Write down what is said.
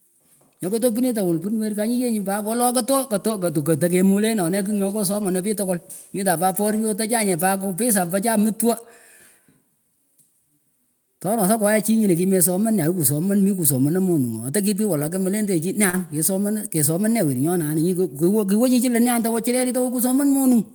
nyoh katapinaten walih pin werkah anyihyeh nyuh pat wolo kotoh kotoh katih katekemulenoneh kigh nyoh kyosomanen pich tkwul mitan pah poryoh atanyehpat kukabisa chah mutwoh torosah wahehchih nyinah mekisoman nyeh akikuhsoman mih kusomaneh moningoh tekih pich walaka malendenyeh chih nee an kesomanah kesomon nee werinyonah anah nyini kawah kiwah chichih leneanah tawah chirerit takuwah kusoman moning